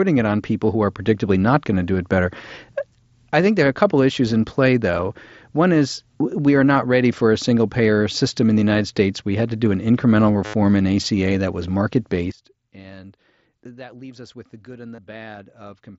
putting it on people who are predictably not going to do it better. I think there are a couple issues in play, though. One is we are not ready for a single payer system in the United States. We had to do an incremental reform in ACA that was market based. And that leaves us with the good and bad of